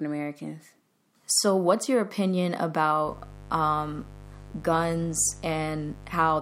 Americans. So, what's your opinion about um, guns and how